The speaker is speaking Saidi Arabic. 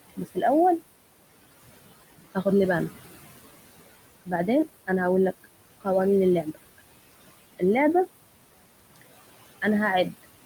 بس الأول تاخد لبانه بعد كده ، أنا هقولك قوانين اللعبه ، اللعبه أنا هعد